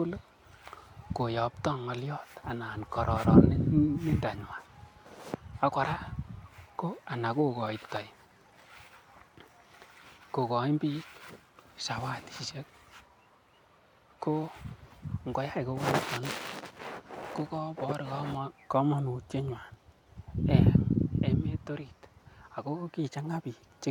koyopto ng'olyot anan kororonindonywan. Ak kora anan kogoitoi kogoin biik zawadishek ko nkoyai kounon, ko koibor komonutietnywan en emet orit. Ago kichang'a biik che